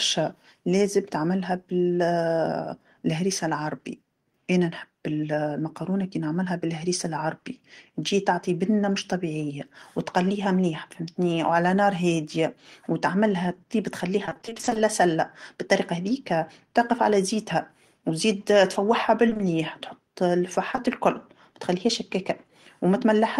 برشا لازم تعملها بال- الهريسه العربي، أنا نحب ال-المقارونه كي نعملها بالهريسه العربي، تجي تعطي بنه مش طبيعيه، وتقليها مليح، فهمتني، وعلى نار هاديه، وتعملها تطيب تخليها تطيب سله سله، بالطريقه هاذيكا توقف على زيتها، وزيد تفوحها بالمليح، تحط الفاحات الكل، ماتخليهاش هكاكا، وماتملحهاش